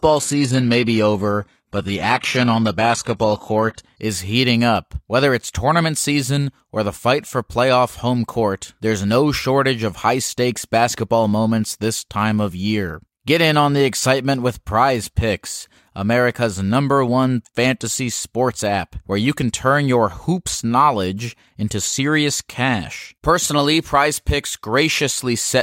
season may be over, but the action on the basketball court is heating up. Whether it's tournament season or the fight for playoff home court, there's no shortage of high stakes basketball moments this time of year. Get in on the excitement with Prize Picks, America's number one fantasy sports app, where you can turn your hoops knowledge into serious cash. Personally, Prize Picks graciously set